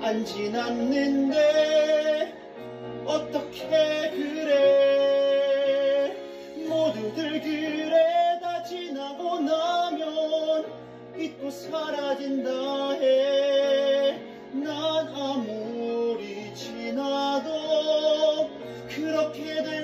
안 지났는데 어떻게 그래 모두들 그래 다 지나고 나 사라진다 해. 난 아무리 지나도 그렇게 될